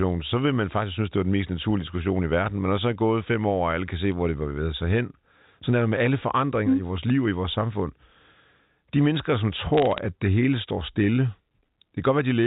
så vil man faktisk synes, det var den mest naturlige diskussion i verden. Men også så er gået fem år, og alle kan se, hvor det var bevæget sig hen. Sådan er det med alle forandringer i vores liv og i vores samfund. De mennesker, som tror, at det hele står stille, det kan godt være, at de